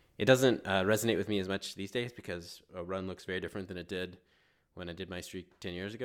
it doesn't uh, resonate with me as much these days because a run looks very different than it did when I did my streak ten years ago,